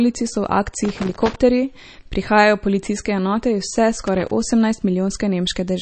so v akciji helikopterji, prihajajo policijske enote iz vse skoraj osemnajst milijonske nemške